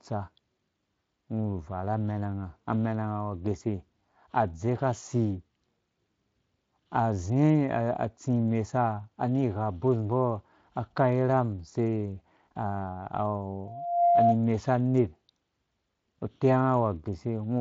utsa ungo uvara amenanga awu gɛse adzɛka usi azia atsi imesa ani igha ubɔimbo akai iram use a awu ani imesu we anar utɛnga awu agose ungo